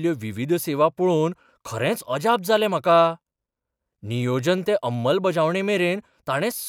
विविध सेवा पळोवन खरेंच अजाप जालें म्हाका. नियोजन ते अंमलबजावणेंमेरेन, ताणें